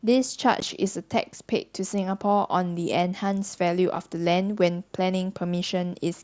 this charge is a tax paid to Singapore on the enhanced value of the land when planning permission is